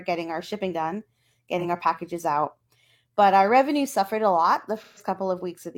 getting our shipping done, getting our packages out, but our revenue suffered a lot the couple of weeks of the